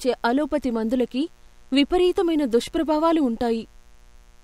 ఇచ్చే అలోపతి మందులకి విపరీతమైన దుష్ప్రభావాలు ఉంటాయి.